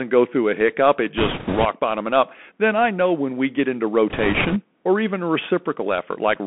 go through a hiccup, it just rock bottoming up, then I know when we get into rotation or even a reciprocal effort like